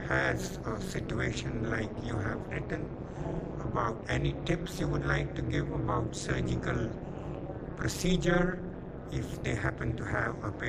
has a situation like you have written about any tips you would like to give about surgical procedure if they happen to have a